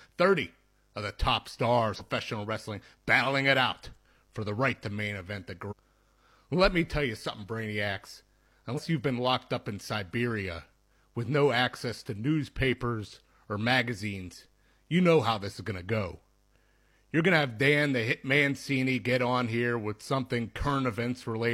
30 of the top stars professional wrestling battling it out for the right to main event, the Let me tell you something, Brainiacs. Unless you've been locked up in Siberia with no access to newspapers or magazines, you know how this is going to go. You're going to have Dan the Hitman Cini get on here with something current events related,